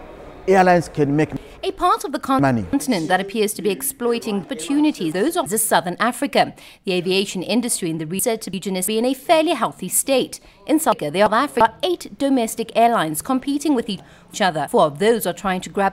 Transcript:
airlines can make money. A part of the continent that appears to be exploiting those opportunities is southern Africa. The aviation industry in the region is said to be in a fairly healthy state. In South Africa, there are eight domestic airlines competing with each other. Four of those are trying to grab